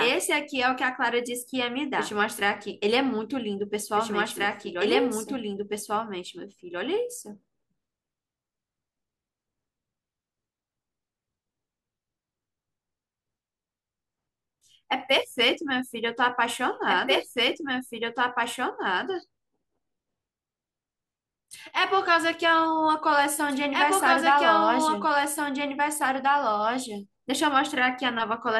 esse aqui é o que a Clara disse que ia me dar. Deixa eu te mostrar aqui. Ele é muito lindo pessoalmente, meu filho. Olha isso. É perfeito, meu filho. Eu tô apaixonada. É por causa que é uma coleção de aniversário da loja.